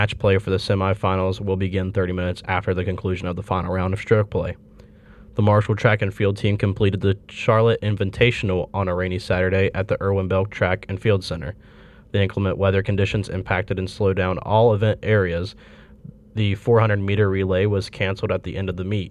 Match play for the semifinals will begin 30 minutes after the conclusion of the final round of stroke play. The Marshall track and field team completed the Charlotte Invitational on a rainy Saturday at the Irwin Belk Track and Field Center. The inclement weather conditions impacted and slowed down all event areas. The 400 meter relay was canceled at the end of the meet.